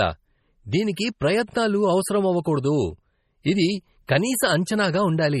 దీనికి ప్రయత్నాలు అవసరమవకూడదు, ఇది కనీస అంచనాగా ఉండాలి.